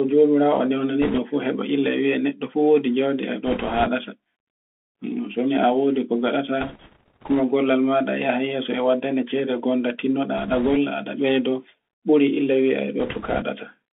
jomirawo naunaniɗun heɓa illa e yiam neɗɗo fu wodi jawɗe to ɗo e hadata. To ni a wodi ko ngaɗata kuma gollal maɗa yahai yeso e waddanama cede gonda tinnoɗa aɗa golla a ɗa beydo buri illa wiai ɗo to kaɗata.